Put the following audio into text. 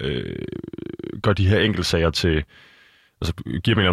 øh, gør de her enkeltsager til, altså giver dem en eller anden